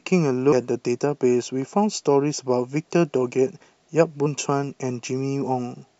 taking a look at the database we found stories about Victor Doggett Yap Boon Chuan and Jimmy Ong